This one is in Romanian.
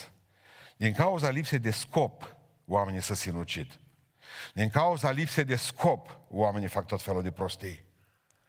Din cauza lipsei de scop, oamenii s sinucid. sinucit. Din cauza lipsei de scop, oamenii fac tot felul de prostii.